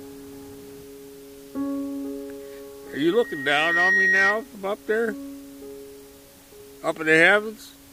Are you looking down on me now from up there? Up in the heavens?